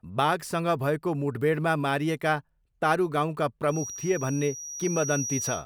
बाघसँग भएको मुठभेडमा मारिएका तारू गाउँका प्रमुख थिए भन्ने किंवदन्ती छ।